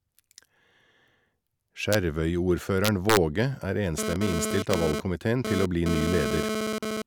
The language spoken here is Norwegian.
Skjervøy-ordføreren Waage er enstemmig innstilt av valgkomiteen til å bli ny leder.